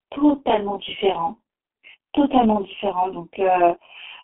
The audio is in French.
totalement différent. Totalement différent. Donc, euh,